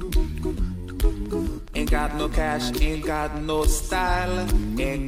got no cash, ain't got no style, ain't